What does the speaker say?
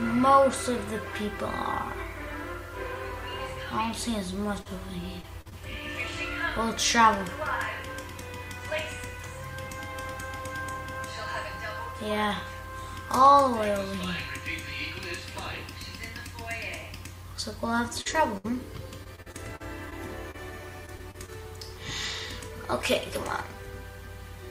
most of the people are. I don't see as much over here. We'll travel. Yeah, all the way over here. Looks so like we'll have to travel, hmm? Okay, come on.